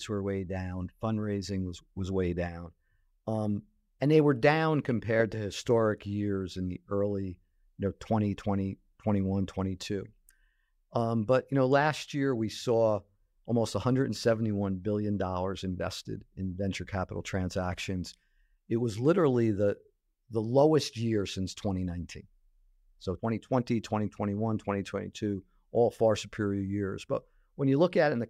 were way down, fundraising was was way down, um, and they were down compared to historic years in the early, you know, 2020, 21, 22. Um, but you know, last year we saw almost 171 billion dollars invested in venture capital transactions. It was literally the the lowest year since 2019. So 2020, 2021, 2022 all far superior years. But when you look at it in the